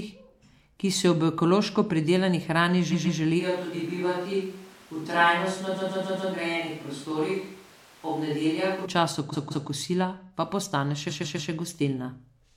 ki si ob ekološko pridelani hrani želijo tudi bivati v trajnostno grajenih prostorih, ob nedeljah v času kosila pa postane še gostilna.